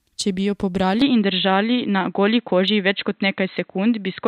Če bi jo pobrali in držali na goli koži več kot nekaj sekund, bi